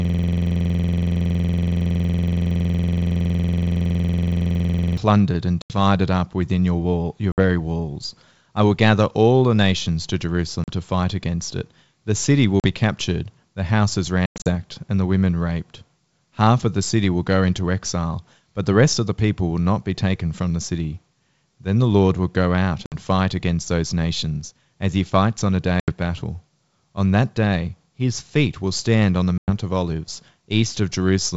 plundered and divided up within your, wall, your very walls. I will gather all the nations to Jerusalem to fight against it. The city will be captured, the houses ransacked, and the women raped. Half of the city will go into exile, but the rest of the people will not be taken from the city. Then the Lord will go out and fight against those nations, as he fights on a day of battle. On that day, his feet will stand on the Mount of Olives, east of Jerusalem,